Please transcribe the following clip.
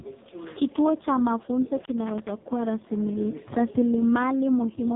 Kituo cha mafunzo kinaweza kuwa rasilimali muhimu